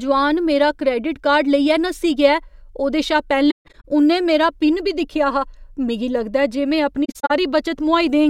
नौजोआन मेरा credit card लेइयै नस्सी गेआ ऐ। ओह्दे शा पैह्‌लें उ'न्नै मेरा पिन बी दिक्खेआ हा। मिगी लगदा ऐ जे में अपनी सारी बचत मोहाई देङ।